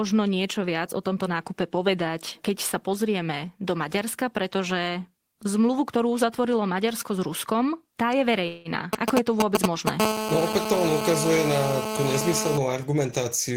možno niečo viac o tomto nákupe povedať, keď sa pozrieme do Maďarska, pretože zmluvu, ktorú zatvorilo Maďarsko s Ruskom, tá je verejná. Ako je to vôbec možné? No opäť to len ukazuje na tú nezmyselnú argumentáciu